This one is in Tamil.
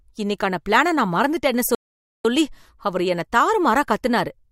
இன்னிக்குக்கான பிளான நான் மறந்துட்டேன்னு சொல்லி அவர் என்னத் தாறுமாறாக் கத்தினாரு